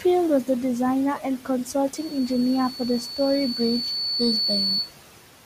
was the designer and consulting engineer for the Story Bridge, Brisbane.